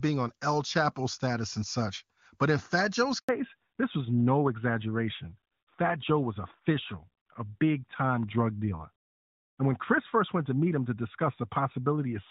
being on El Chapo status and such, but in Fat Joe's case, this was no exaggeration. Fat Joe was official, a big time drug dealer. And when Chris first went to meet him to discuss the possibility of